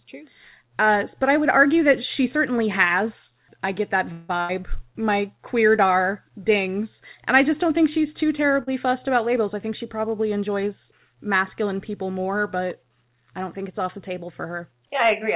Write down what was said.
true uh but i would argue that she certainly has i get that vibe my queer dar dings and i just don't think she's too terribly fussed about labels i think she probably enjoys masculine people more but i don't think it's off the table for her yeah i agree